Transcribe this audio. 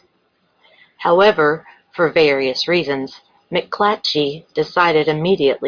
However, for various reasons, McClatchy decided immediately